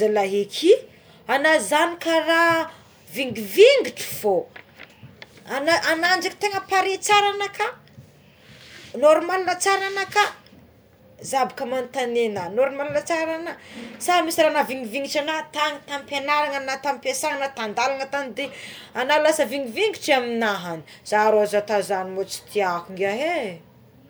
zalahy eky agna zagny karaha vingivingitry fô ana ndreky tegna paré tsara ana ka normala tsara ana ka za boka manotagny agna normala tsara agna sa misy raha nahavinivinitra anao tany ampianarana na tampiasagna na tandalana tany de agna lasa vinivinitra amignahy any za ro aza atao zagny moa tsy tiako ngia e.